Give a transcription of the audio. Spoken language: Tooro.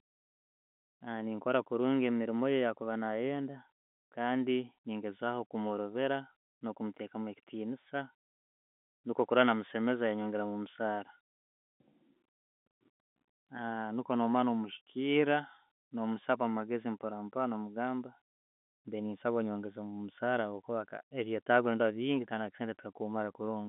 nenkora kurungi emirimu ye gyakuba nayenda kandi nengesaho kumworobera nokumutekamu ekitinisa nikyo okurora namusemeza nikwo yanyongeramu omusara. Aho no mara, no musaba mumagezi, noija mugamba, mbaire nensabaho onyengeire omusala habwokuba ebyetago nina bingi kandi akasente tekumara kurungi.